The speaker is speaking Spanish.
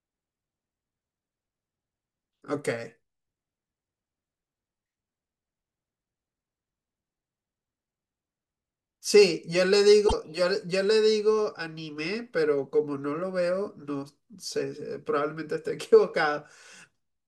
Ok. Sí, yo le digo, yo, yo le digo anime, pero como no lo veo, no sé, sé, probablemente esté equivocado.